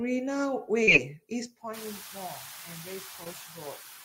Marina Way Eastpoint Mall and Race Course Road